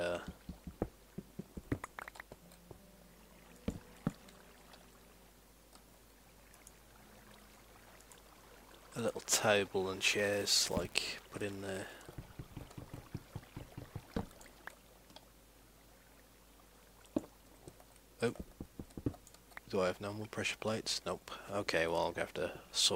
uh, a little table and chairs like put in there Do I have normal pressure plates? Nope. Okay, well, I'll have to sort